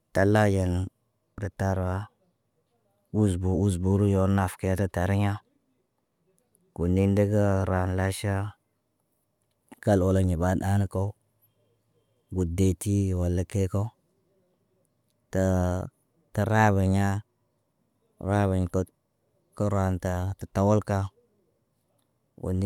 Talaɟan, kə tara, uzbu uzbu riyor naf ge se tariɲa, ko ne ndegə ra laʃa, kal oloɲe baan aana kow. Got deeti wala keko təə tə raabaɲa raabaɲ kot kə raan ta tə tawal ka. Woo ne